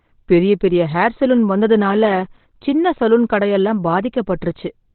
பெரிய பெரிய hair salon வந்ததுனால சின்ன சலூன் கடை எல்லாம் பாதிக்கப்பட்டிருச்சு.